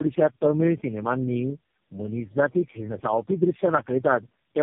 चडश्या तामीळ सिनेमांनी मनीसजातीक हिणसावपी दृश्यां दाखयतात तें